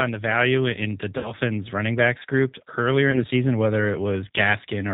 and the value in the Dolphins running backs group earlier season, whether it was Gaskin